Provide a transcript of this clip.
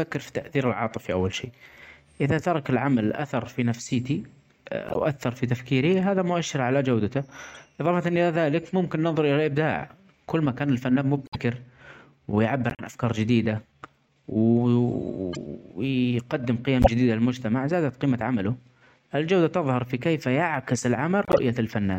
افكر في ثأثير العاطفه اول شئ. اذا ترك العمل اثر في نفسيتي او اثر في تفكيري هذا مؤشر علي جودته. اضافتة الي ذلك ممكن ننظر الي الابداع كل ما كان الانسان مبدع ويعبر عن افكار جديده ويقدم قيم جديده للمجتمع ذادت قيمة عمله هالجهد تظهر في كيف يعكس العمل رؤية الفنان